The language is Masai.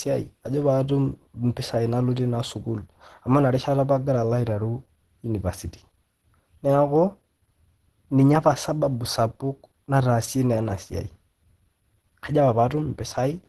siaai ajo paatum mpisaii nalotie naii sukuul amu ina rishata apa agira alo aitaruu unipasiti, naaku ninye apa sababu sapuk nataasie naa ena siaai, kajo apa paatum impisaii